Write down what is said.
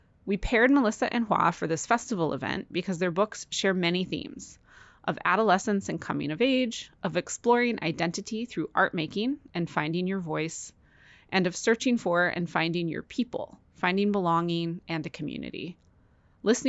We paired Melissa and Hua for this festival event because their books share many themes of adolescence and coming of age, of exploring identity through art making and finding your voice, and of searching for and finding your people, finding belonging and a community. Listening